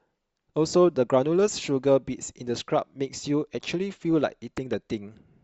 also the granular sugar bits in the scrub makes you actually feel like eating the thing